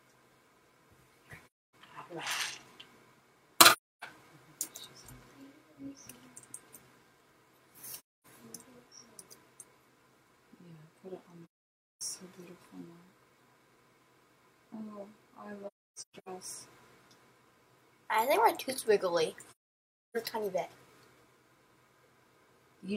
struggle stress. I think my tooth's wiggly. tiny bit. You